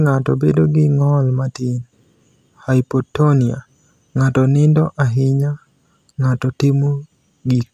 ng’ato bedo gi ng’ol matin (hypotonia), ng’ato nindo ahinya, ng’ato timo gik